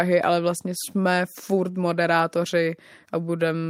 Prahy, ale vlastně jsme furt moderátoři a budeme